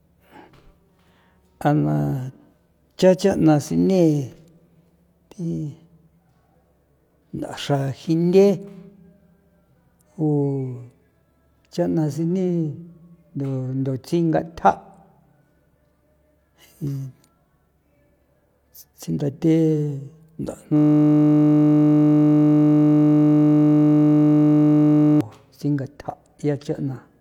A na cha' cha'na sinee thi nthaxra jinthe o cha'na sine ndutsin ngatja' tsingathe nthajna ndutsin ngatja'o ya cha'na.